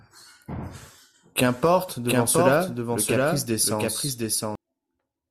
Qu'importe, devant cela, le caprice des sens?